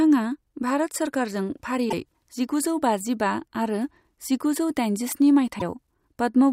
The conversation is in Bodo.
बिथाङा भारत सोरखारजों फारियै जिगु जौ बाजिबा आरो जिगुजौ दाइनजिस्नि माइथायाव पद्म